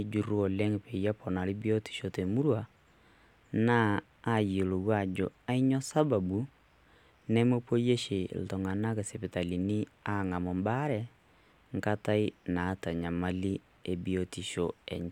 nijurru oleng' peyie eponari biotisho te murua naa peeponari ayielou aajo kanyio sababu nemepoyie oshi iltung'anak sipitalini aang'amu ebaare engata naata enyalitin oo seseni lenye.